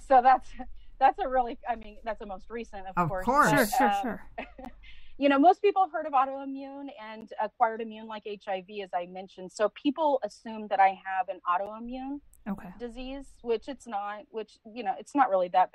so that's that's a really, I mean, that's the most recent, of, of course. course. But, sure, um, sure, sure. Uh, you know, most people have heard of autoimmune and acquired immune like HIV, as I mentioned. So people assume that I have an autoimmune okay. disease, which it's not, which, you know, it's not really that